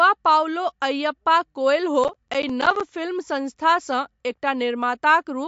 Paulo Ayyappa Coelho एहि नव film संस्थासँ एकटा निर्माताक